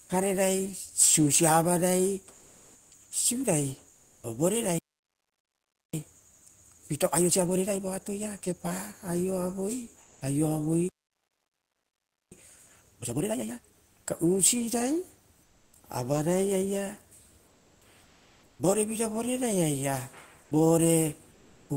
karerai sisiusa avarai, sisiura, vorerai aiosa vorerai vo aitoa vo kepa aioavoi, osia vorerai aia osia usirai, avarai aia, voreviravore rai aia vore